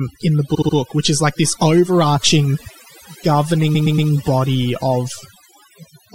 in the book, which is like this overarching governing body of